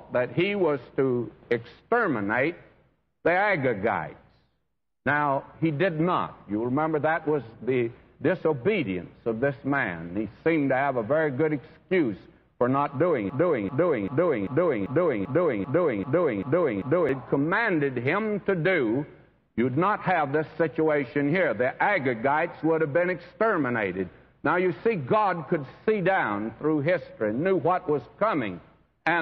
that he was to exterminate the Agagites. Now, he did not. You remember that was the disobedience of this man. He seemed to have a very good excuse for not doing had commanded him to do, you'd not have this situation here. The Agagites would have been exterminated. Now you see, God could see down through history, knew what was coming,